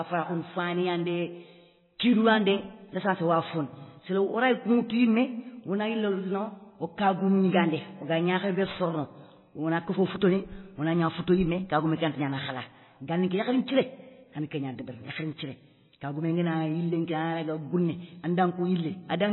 farakhoune faniyane dé, kidouyane dé, léssentiel owafone, séré oray koun ŋwoutou yimé ona yilélono okagoumou gnigandé, oga gnakhamé bé sorono, ona kéfou foutoni, ona gna foutoyimé, kagoumé ké ganti gnana khala, ganinke yakhari nthiré, ana kéngna débérini, yakhari nthiré, yakhari nthiré kagoumé ngana yilé nkinaŋa ana daga gouné anda nkou yilé adan